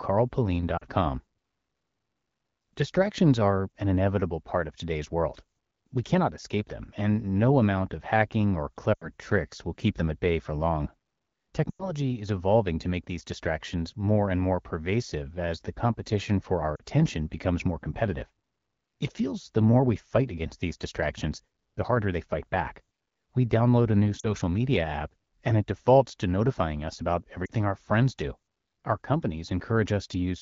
carlpullein.com. Distractions are an inevitable part of today's world. We cannot escape them, and no amount of hacking or clever tricks will keep them at bay for long. Technology is evolving to make these distractions more and more pervasive as the competition for our attention becomes more competitive. It feels the more we fight against these distractions, the harder they fight back. We download a new social media app, and it defaults to notifying us about everything our friends do. Our companies encourage us to use